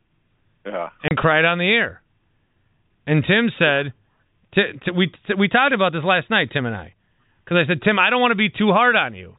yeah. and cried on the air. And Tim said, t- t- we, t- we talked about this last night, Tim and I, because I said, Tim, I don't want to be too hard on you.